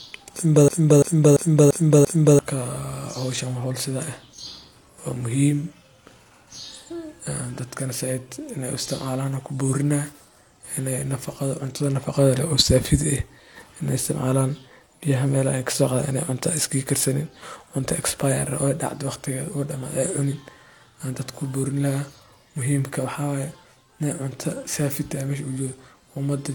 inbadana Markaa howsha mahool sida ah oo muhiim dadka saacadda inay isticmaalaan ku buurinayn inay nafaqado cunto nafaqo leh oo safid ah inay isticmaalaan biyo hameelay ay ka soo qabto inay cunto iskiikar saliun cunto expire oo dhacdu waqtiga oo dhammeeyay unad. An dad ku burin laah muhiimka waxa way inay cunto safi daymaysh u jeed. U madad